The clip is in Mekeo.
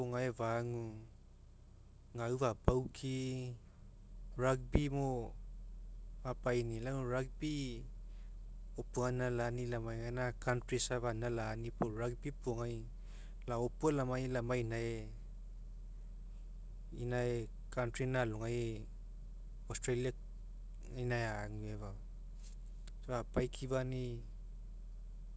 gae fagu, gau fapauki'i rugby nuo fapaini'i rugby mo opua aninalani lamai gaina country safa aninalani rugby puo gai laopua lamai laniai inae, inao country inae alogai australia inae ague foama. Fapaikifani'i